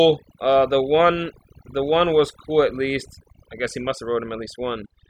Uh, the one, the one was cool at least. I guess he must have wrote him at least one.